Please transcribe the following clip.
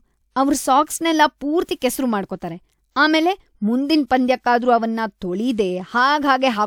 ಅವ್ರ್ ಸಾಕ್ಸ್‌ನೆಲ್ಲ ಪೂರ್ತಿ ಕೆಸ್ರು ಮಾಡ್ಕೊತಾರೆ.. ಆಮೇಲೆ ಮುಂದಿನ್‌ ಪಂದ್ಯಕ್ಕಾದ್ರೂ ಅವನ್ನ ತೊಳೀದೇ ಹಾಗ್ಹಾಗೇ